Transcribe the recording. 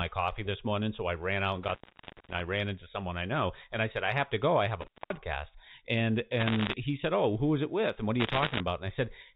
my coffee this morning, so I ran out and ran into someone I know, and I said, I have to go. I have podcast, and and he said, Oh, who is it with? And what are you talking about? And I said,